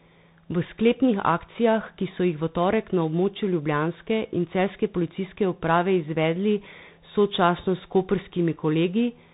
V sklepnih akcijah, ki so jih v torek na območju ljubljanske in celjske policijske uprave izvedli sočasno s koprskimi kolegi,